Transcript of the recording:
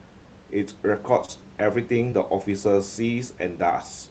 its records everything the officer sees and does